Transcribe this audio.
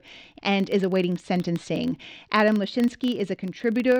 and is awaiting sentencing. Adam Lashinsky is a contributor